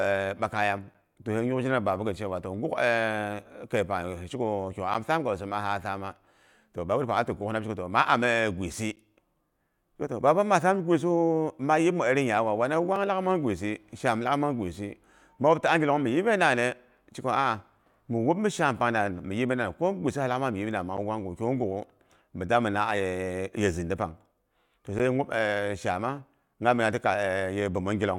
ɓakayam. To yayuk zhena ni babagit ko kaipang hi sheko kigu am samgawu sama sa sama. Toh babagit pang ati kuk hina ma sheko toh ma ami gwisi. Am sheko toh baba masam gwisiwu ma yim ngwaki iri ngay wa, wana au laak mang gwisi wang laak mang gwisi, shaam lak mang gwisi, ma wupti angilong mi yibei nan ne?. Ti sheko a'a mi wupmi shaam pang nan mi yipmina nan mang wang kab kingn nguk'ghu. Mi dangmina aye zindi pang. Toh sai a nyup shaama